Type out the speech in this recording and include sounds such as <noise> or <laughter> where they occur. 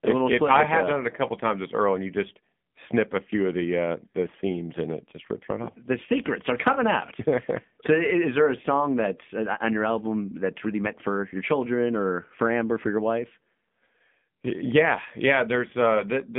if, little. If, I have done it a couple times as Earl, and you just snip a few of the uh, the seams and it just rips right off. The secrets are coming out. <laughs> so, is there a song that's uh, on your album that's really meant for your children or for Amber, for your wife? Yeah, yeah. There's uh, th-